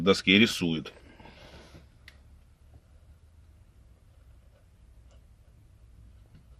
к доске и рисует.